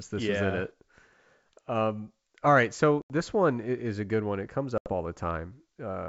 This yeah. is in it. Um, all right. So this one is a good one. It comes up all the time. Uh,